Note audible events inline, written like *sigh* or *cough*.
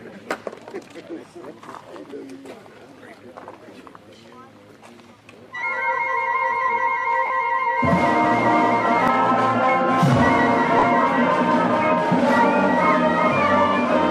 *laughs*